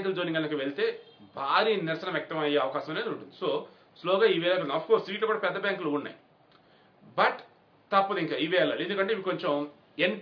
బ్యాంకుల జోలింగ్ కనుక వెళ్తే భారీ నిరసన వ్యక్తం అయ్యే అవకాశం అనేది ఉంటుంది సో స్లోగా ఈ వెళ్ళాలి ఆఫ్ కోర్స్ వీటిలో కూడా పెద్ద బ్యాంకులు ఉన్నాయి బట్ తప్పదు ఇంకా ఈ వెళ్ళాలి ఎందుకంటే ఇవి కొంచెం ఎన్పిఎల్